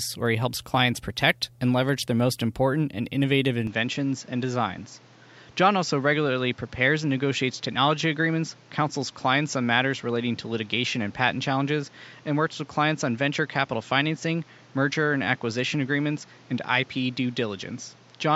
where he helps clients protect and leverage their most important and innovative inventions and designs. John also regularly prepares and negotiates technology agreements, counsels clients on matters relating to litigation and patent challenges, and works with clients on venture capital financing, merger and acquisition agreements, and IP due diligence. John